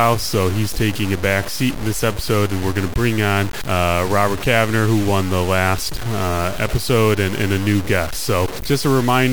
so he's taking a back seat in this episode, and we're going to bring on uh, Robert Kavner, who won the last uh, episode, and, and a new guest. So, just a reminder